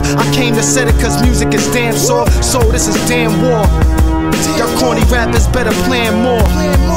I came to set it cause music is damn soft. So this is damn war. Y'all corny rappers better plan more.